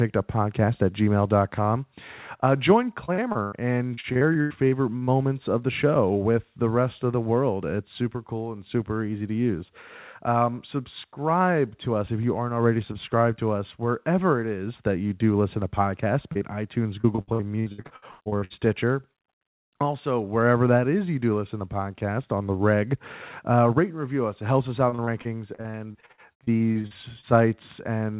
pickeduppodcast at gmail.com. Uh, join Clammr and share your favorite moments of the show with the rest of the world. It's super cool and super easy to use. Um, subscribe to us if you aren't already subscribed to us wherever it is that you do listen to podcasts, be it iTunes, Google Play Music, or Stitcher. Also, wherever that is, you do listen to podcast on the reg. Uh, rate and review us; it helps us out in the rankings, and these sites and